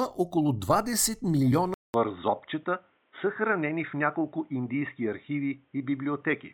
около 20 милиона вързопчета, съхранени в няколко индийски архиви и библиотеки.